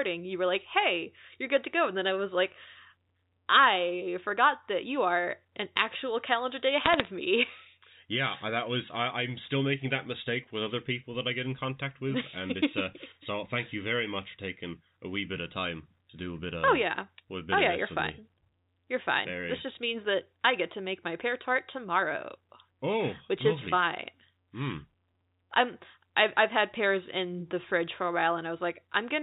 you were like, hey, you're good to go. And then I was like, I forgot that you are an actual calendar day ahead of me. yeah, that was. I, am still making that mistake with other people that I get in contact with, and it's uh, so. Thank you very much for taking a wee bit of time to do a bit of. Oh yeah. oh yeah, you're fine. You're fine. Very... This just means that I get to make my pear tart tomorrow. Oh, which lovely. is fine. Hmm. I'm. I've I've had pears in the fridge for a while, and I was like, I'm gonna